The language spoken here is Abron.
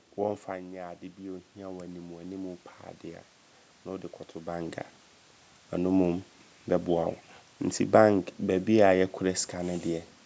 wɔmfa nyɛ adeɛ bia ohia wo animuanimu paa dea ne wode kɔto bank a ɛno mmom bɛboa wo. Nti bank baabia yɛkora sika no deɛ